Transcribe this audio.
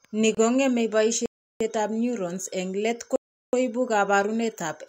Ni ko ng'eme boisietap neurons, eng' let koibu kaabarunetap